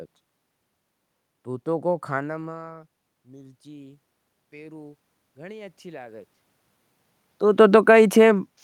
हजं। टोटो को खानमा मिल्ची, पेरू गणी अच्छी लागेत हज। टोटो खानमा मिल्ची, पेरू गणी अच्छी लागेत हज। टोटो तो कई चे